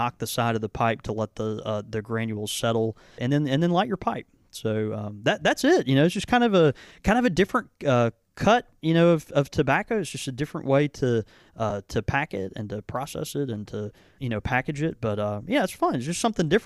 knock the side of the pipe to let the uh, the granules settle, and then and then light your pipe. So um, that that's it. You know, it's just kind of a kind of a different uh, cut, you know, of, of tobacco. It's just a different way to uh, to pack it and to process it and to you know package it. But uh, yeah, it's fun. It's just something different.